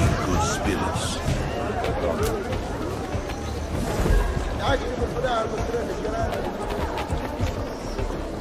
in good spirits.